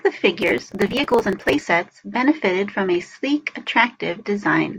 the figures, the vehicles and playsets benefited from a sleek, attractive design.